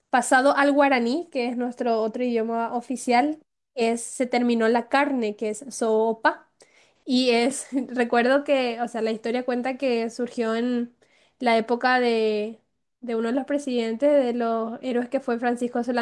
Pasado al guaraní, que es nuestro otro idioma oficial, es, se terminó la carne, que es sopa. Y es, recuerdo que, o sea, la historia cuenta que surgió en la época de, de uno de los presidentes, de los héroes que fue Francisco Solano